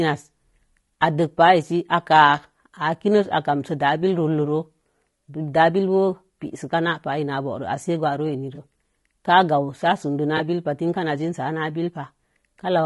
asə a kigə pasə əsə. a kinee asie agansə da'a billək. Po'u təsika ha'a pa gwariari sə a gamsə a sundena bill kah kar tami kaina winsana bill pa. Kala